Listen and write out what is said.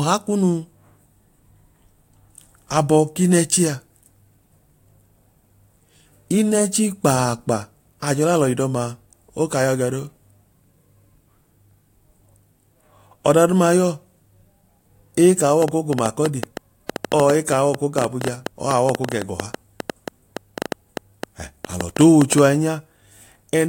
ọha kunu abọ k'inẹchi a inẹchi i kpaakpa ajọlalọ idọmaa okaa yọ ge noo. Ọda duuma yọọ, ekawọ koo g'umakọdi aman k'abuja aman kẹgọha hẹ alọ t'oocho ainya ẹẹne